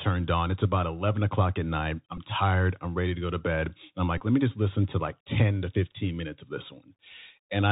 turned on. It's about 11 o'clock at night. I'm tired. I'm ready to go to bed. I'm like, let me just listen to like 10 to 15 minutes of this one. And I